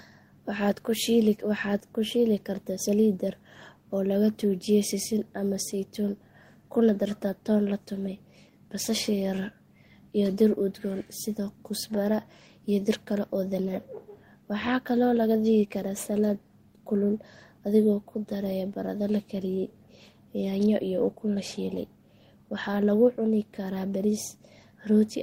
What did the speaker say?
Waxaad ku shiili kartaa saliid yar oo laga tuujiyay sisin ama saytuun kuna dartaa toon la tumay, basasha yar iyo dhir udgoon sida kusbara iyo dhir kale oo dhanaan. Waxaa kaloo laga dhigi karaa salad kulul adigoo ku daraya baradho la kariyay, yaanyo iyo ukun la shiilay. Waxaa lagu cuni karaa bariis, rooti